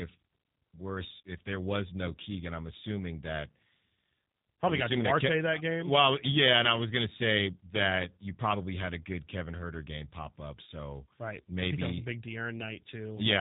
if worse if there was no Keegan, I'm assuming that Probably got Duarte that, Ke- that game. Well, yeah, and I was gonna say that you probably had a good Kevin Huerter game pop up, so right, maybe that was a big De'Aaron night too. Yeah,